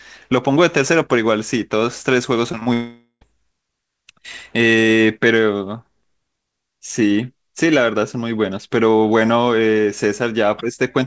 lo pongo de tercero, pero igual sí, todos tres juegos son muy Eh, pero... Sí, sí, la verdad son muy buenos. Pero bueno, eh, César, ya pues te cuento